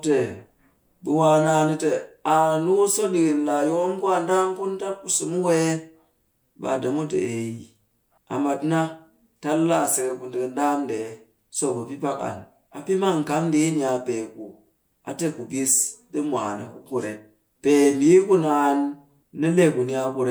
te, ɓe waa naan ni te, aa niku so ɗikin laa yokom ku a ndaam tap ku so muw ee? Ɓe adamu te ei, a mat na tal laa sekep ku ndi ka ndaam ndee so ɓe pɨ pak an. A pɨ mang kam ndeeni a pee ku a te kubis ɗi mwaan a ku kuret. Pee mbii ku naan ni le ku ni a ku